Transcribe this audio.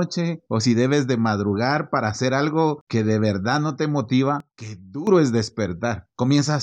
noche o si debes de madrugar para hacer algo que de verdad no te motiva, qué duro es despertar. Comienzas